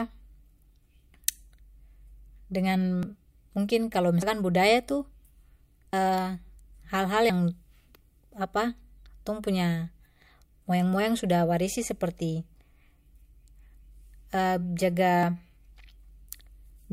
dengan mungkin kalo misalkan budaya tu hal hal yang tong punya moyang moyang sudah warisi seperti jaga,